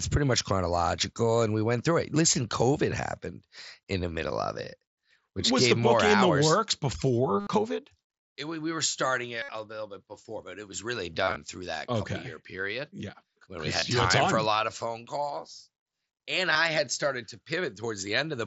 it's pretty much chronological, and we went through it. Listen, COVID happened in the middle of it, which was gave the book more in hours. the works before COVID. It, we were starting it a little bit before, but it was really done through that okay. couple year period. Yeah, when we had time, time for a lot of phone calls and I had started to pivot towards the end of the